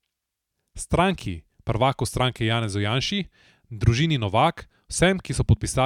Stranki, prvaku stranke Janezu Janši, družini Novak, vsem, ki so podpisali